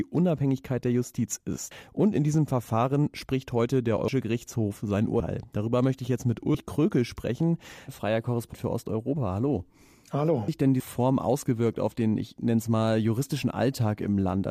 Unabhängigkeit der Justiz ist. Und in diesem Verfahren spricht heute der Europäische Gerichtshof sein Urteil. Darüber möchte ich jetzt mit Ulrich Krökel sprechen, freier Korrespondent für Osteuropa. Hallo. Hallo. sich denn diese Reform ausgewirkt auf den, ich nenne es mal, juristischen Alltag im Land?